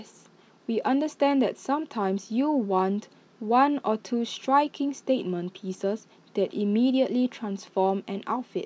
we understand that sometimes you want one or two striking statement pieces that immediately transform an outfit